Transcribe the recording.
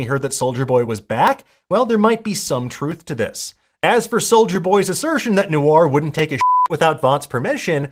he heard that Soldier Boy was back, well, there might be some truth to this. As for Soldier Boy's assertion that Noir wouldn't take a without Vought's permission,